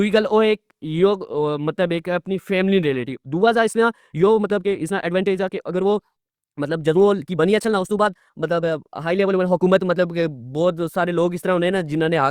دؤئی گل اے کہ او اپنی فیملی نے لیٹی دؤا سا اسنا یو مطلب ایونٹیج آ کہ اگر او بنی گچھن نا استو بعد مطلب ہائی لیول اپر خکومت, مطلب بوت سارے لوک اس طرع نے ہونے نا جنا نے حق